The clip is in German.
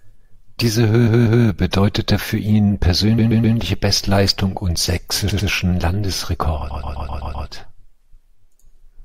Diese Höhe bedeutete für ihn persönliche Bestleistung und sächsischen Landesrekord.